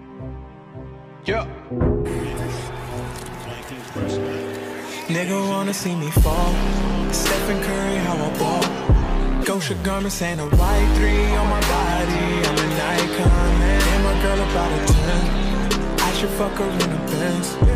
Yeah. Nigga wanna see me fall. Stephen Curry, how I ball. Gosha garments and a white three on my body. I'm an icon, man. And my girl about should fuck her in the Benz.